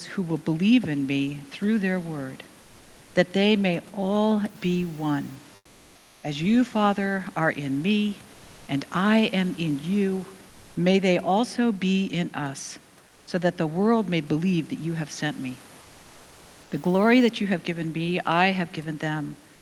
who will believe in me through their word, that they may all be one. As you, Father, are in me, and I am in you, may they also be in us, so that the world may believe that you have sent me. The glory that you have given me, I have given them,